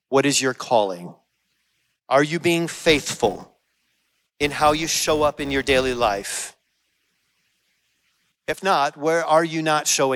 What is your calling? Are you being faithful in how you show up in your daily life? If not, where are you not showing